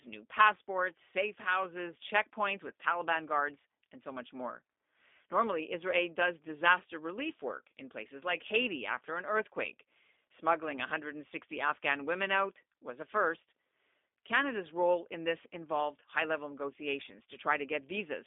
new passports, safe houses, checkpoints with Taliban guards, and so much more. Normally, Israel does disaster relief work in places like Haiti after an earthquake. Smuggling 160 Afghan women out was a first, Canada's role in this involved high level negotiations to try to get visas